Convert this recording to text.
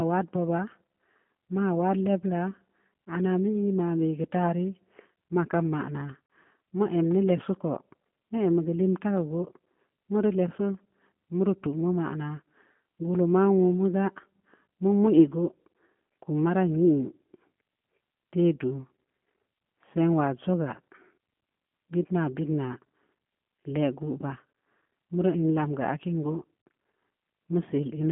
wad bobaa, maa wad lebunaa, anaa mu yi manbeh geu ta rii, ma kan manaa, mu em deu lessu ko, mu em ya geu limtaa gu, mu rii lessu, mu rii tuu mu ma naa, gulu ma nwu mu gaa, mu mui geu, kum maran nyin teh duu, seng waa zogaa, bit ma bidnaa, le guu bah, murii in lam geu akin gu, mu sel in